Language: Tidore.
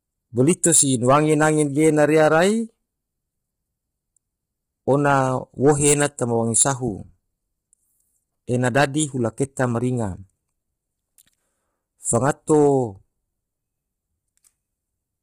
bolito si nua wange nange gena rea rai ona wohe ena toma wange sahu ena dadi hula keta maringa fangato